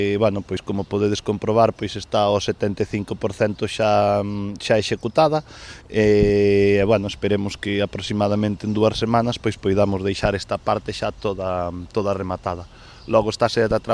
bueno, pois como podedes comprobar, pois está ao 75% xa xa executada. E, eh, bueno, esperemos que aproximadamente en dúas semanas pois poidamos deixar esta parte xa toda toda rematada. Logo estáse a